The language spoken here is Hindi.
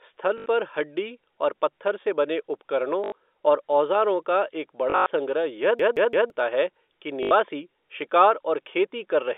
स्थल पर हड्डी और पत्थर से बने उपकरणों और औज़ारों का एक बड़ा संग्रह यह दर्शाता है कि निवासी शिकार और खेती कर